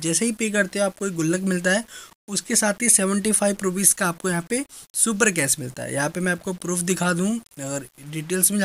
जैसे ही पे करते हो आपको एक गुल्लक मिलता है उसके साथ ही सेवेंटी फाइव रुपीज़ का आपको यहाँ पे सुपर कैश मिलता है यहाँ पे मैं आपको प्रूफ दिखा दूँ और डिटेल्स में